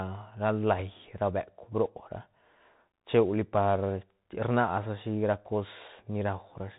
lai ra beuk brora cheu par rnasrashi cos ni raurashi